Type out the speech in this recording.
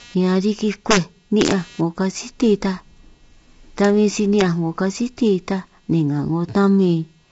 riñan riki kwej ni'ñanj 'ngo kasiti ta si huin si ni'ñanj 'ngo kasiti ta ni nga jnamin